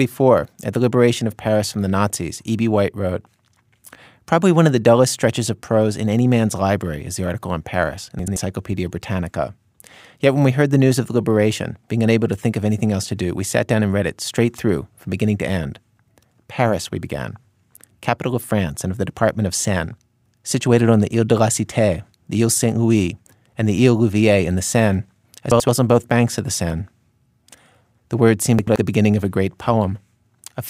1944, at the liberation of Paris from the Nazis, E.B. White wrote, Probably one of the dullest stretches of prose in any man's library is the article on Paris in the Encyclopedia Britannica. Yet when we heard the news of the liberation, being unable to think of anything else to do, we sat down and read it straight through, from beginning to end. Paris, we began, capital of France and of the department of Seine, situated on the Ile de la Cité, the Ile Saint Louis, and the Ile Louvier in the Seine, as well as on both banks of the Seine. The words seemed like the beginning of a great poem. A